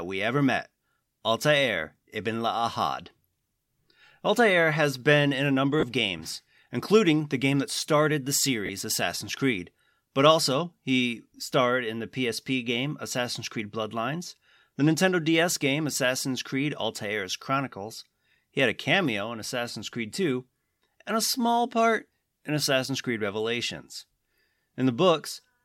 we ever met, Altair ibn La'ahad. Altair has been in a number of games, including the game that started the series Assassin's Creed, but also he starred in the PSP game Assassin's Creed Bloodlines, the Nintendo DS game Assassin's Creed Altair's Chronicles, he had a cameo in Assassin's Creed 2, and a small part in Assassin's Creed Revelations. In the books,